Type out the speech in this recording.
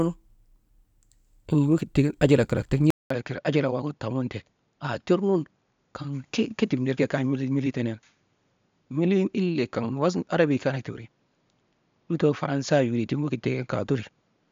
wekit tiigin ajalak kalak tek n̰iliŋalak tindri ajalak kalak waagu tamunte aa tir nun kaŋ ke ketip nir kay milii tenee nu milin ile kaŋ was arabii kaa nak ti wiri lutoo farnsaaya wirii tiŋ wegit tiigin kaateri,